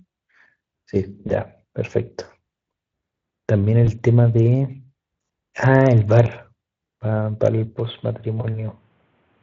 sí, ya, perfecto. También el tema de, ah, el bar, para el postmatrimonio.